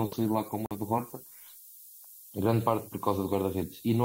não sair lá com uma derrota, em grande parte por causa do guarda-redes. E não